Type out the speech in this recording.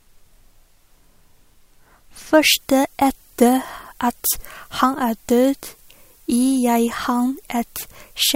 "Først etter at han er død, gir jeg han et